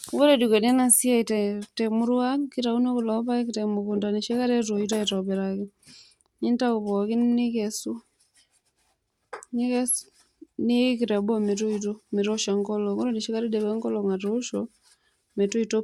Ore enikoni ena siai te murua ang', kitauni kulo paek te mukunda enoshi kata etoito aitobiraki nintau pookin nikesu, nikes niik teboo metoito metoosho enkolong'. Ore enoshi kata idipa enkolong' atoosho, metoito